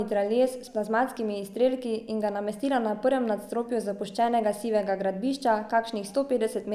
mitraljez s plazmatskimi izstrelki in ga namestila na prvem nadstropju zapuščenega sivega gradbišča kakšnih sto petdeset